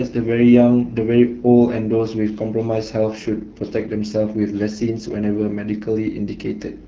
the very young the very old and those with compromised health should protect themselves with vaccines whenever medically indicated